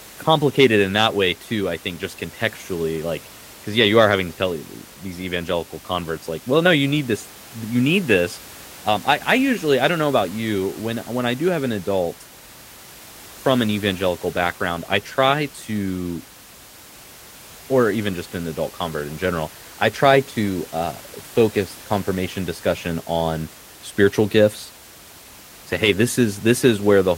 complicated in that way too. I think just contextually, like because yeah, you are having to tell these evangelical converts, like, well, no, you need this, you need this um, I, I usually, I don't know about you, when when I do have an adult from an evangelical background, I try to, or even just an adult convert in general, I try to uh, focus confirmation discussion on spiritual gifts. Say, hey, this is this is where the